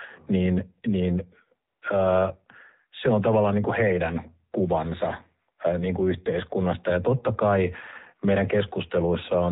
niin, niin ö, se on tavallaan niin kuin heidän kuvansa ö, niin kuin yhteiskunnasta. Ja totta kai meidän keskusteluissa on,